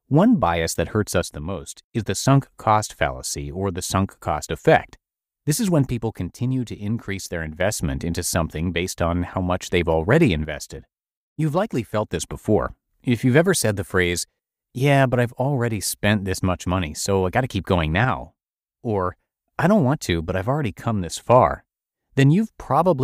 One bias that hurts us the most is the sunk cost fallacy or the sunk cost effect. This is when people continue to increase their investment into something based on how much they've already invested. You've likely felt this before. If you've ever said the phrase, yeah, but I've already spent this much money, so I gotta keep going now. Or, I don't want to, but I've already come this far then you've probably